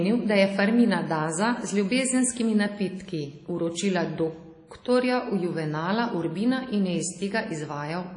menil, da je Fermina Daza z ljubezenskimi napitki uročila doktorja Juvenala Urbina in je iz tega izvajal